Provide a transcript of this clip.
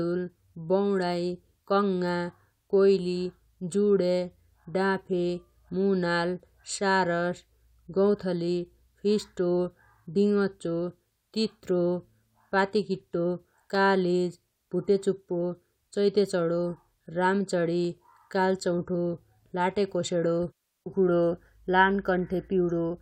बौडाइ, कङ्ङा, कोइली, जुण्या, डाँफे, मुनाल, सारस, गौथली, फिस्टो, डिङच्चो, तित्रो, पातिकिट्टो, कालिज, भुटेचुप्पो, चैतेचणो, रामचणी, कालचौठो, लाटेकोसेणो, कुखुणो, लामकण्ठे पिउणो,